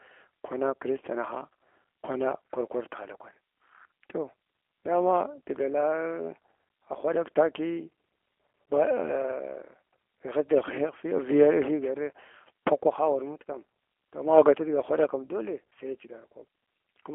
kwana kvitangh kwana a kwar kwar tihala kwana toh ama dga la hwaɗag tzkiy ba ah righit righg hineha viya vigarin takwaha arawa nud kam toh magh fata dga hwaɗag kam dole sai atsigan kwaɓ kuma